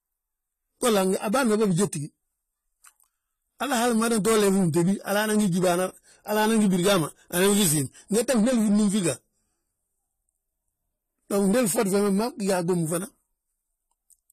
golla a bâa ma ba bijédti gi. Halla ha madan to leefi fntébi, hala nan gí jímbanar, hala nan gí birgama, anan fi siim, ngette fndéli fi fnúm fi ga? Dong fndéli ffodi fembe fmaa gyaa gommu fana.